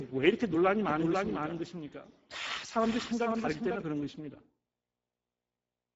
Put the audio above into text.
왜 이렇게 논란이 많은 것입니까? 다 사람들이 생각이 다르기 때문에 그런 것입니다.